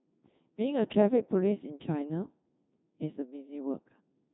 being a Traffic Police in China is busy work